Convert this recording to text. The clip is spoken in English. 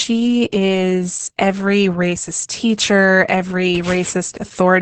she is every racist teacher, every racist authority